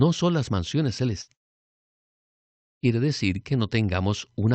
son las mansiones celestiales, quiere decir que no tengamos una